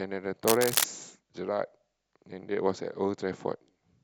Fernando-Torres Gerrard and that was at Old-Trafford